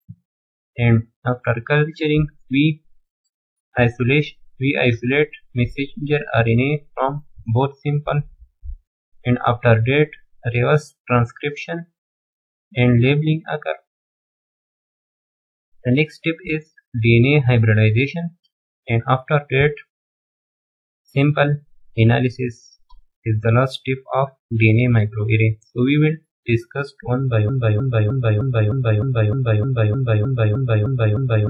and after culturing, we isolate, we isolate messenger RNA from both sample and after that reverse transcription and labeling occur. The next step is DNA hybridization and after that sample analysis is the last step of DNA microarray. So we will discussed one by